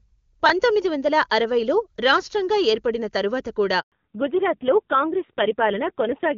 పంతొమ్మిది వందల అరవైలో రాష్ట్రంగా ఏర్పడిన తరువాత కూడా గుజరాత్లో కాంగ్రెస్ పరిపాలన